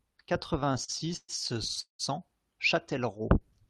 quatre-vingt-six, cent, Châtellerault